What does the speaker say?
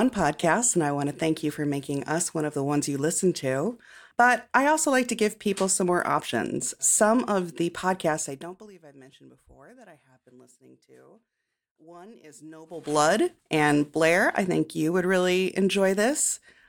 podcast, and I want to thank you for making us one of the ones you listen to. But I also like to give people some more options. Some of the podcasts I don't believe I've mentioned before that I have been listening to one is Noble Blood. And Blair, I think you would really enjoy this.